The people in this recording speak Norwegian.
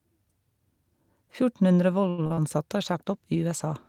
1400 Volvo-ansatte er sagt opp i USA.